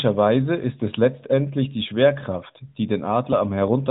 Ironischerweise ist es letztendlich die Schwerkraft, die den Adler am Herunterfallen